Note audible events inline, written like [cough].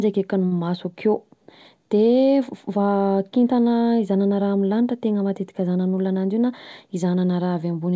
kaikin'ny maso akao de [hesitation] kintana hizahagnana raha avy amain'ny lanitra tegna matetika hizahagnan' olona ananjy io, na hizahagnana raha avy ambony